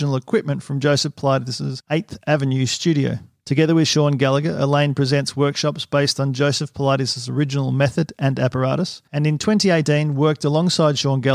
equipment from Joseph Pilates' 8th Avenue studio. Together with Sean Gallagher, Elaine presents workshops based on Joseph Pilates' original method and apparatus, and in 2018 worked alongside Sean